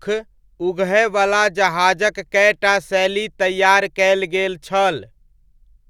उगहयवला जहाजक कएटा शैली तैआर कयल गेल छल।